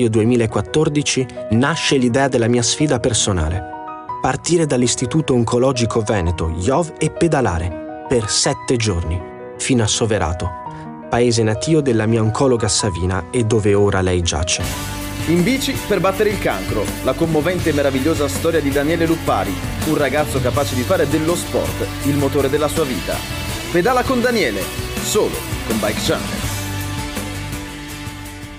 2014 nasce l'idea della mia sfida personale. Partire dall'Istituto Oncologico Veneto, IOV, e pedalare per sette giorni, fino a Soverato, paese natio della mia oncologa Savina e dove ora lei giace. In bici per battere il cancro, la commovente e meravigliosa storia di Daniele Luppari, un ragazzo capace di fare dello sport il motore della sua vita. Pedala con Daniele, solo con Bike Channel.